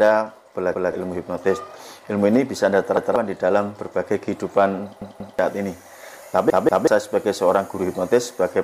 Anda belajar ilmu hipnotis. Ilmu ini bisa Anda terapkan di dalam berbagai kehidupan Anda saat ini. Tapi karena saya sebagai seorang guru hipnotis, sebagai